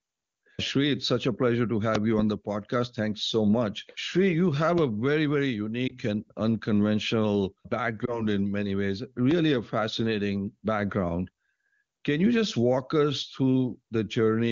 Shri, it's such a pleasure to have you on the podcast. Thanks so much. Shri, you have a very, very unique and unconventional background in many ways, really a fascinating background. Can you just walk us through the journey?